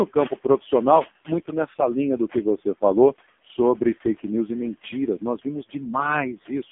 campo profissional, muito nessa linha do que você falou sobre fake news e mentiras. Nós vimos demais isso.